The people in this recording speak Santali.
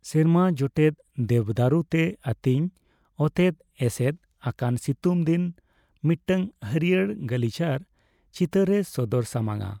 ᱥᱮᱨᱢᱟᱼᱡᱚᱴᱮᱫ ᱫᱮᱵᱽᱫᱟᱹᱨᱩ ᱛᱮ ᱟᱹᱛᱤᱧ ᱚᱛᱮᱛ ᱮᱥᱮᱫ ᱟᱠᱟᱱ ᱥᱤᱛᱩᱝ ᱫᱤᱱ ᱢᱤᱫᱴᱟᱝ ᱦᱟᱹᱨᱤᱭᱟᱹᱲ ᱜᱟᱞᱤᱪᱟᱨ ᱪᱤᱛᱟᱹᱨ ᱮ ᱥᱚᱫᱚᱨ ᱥᱟᱢᱟᱝᱼᱟ ᱾